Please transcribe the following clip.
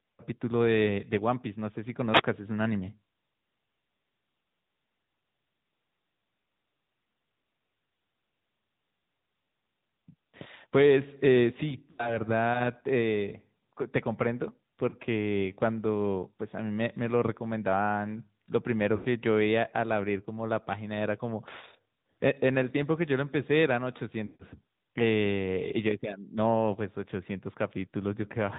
capítulo de, de One Piece, no sé si conozcas, es un anime. Pues eh, sí, verdad eh, co- te comprendo, porque cuando pues a mí me, me lo recomendaban, lo primero que yo veía al abrir como la página era como, e- en el tiempo que yo lo empecé eran 800. eh, y yo decía, no, pues 800 capítulos, yo qué va a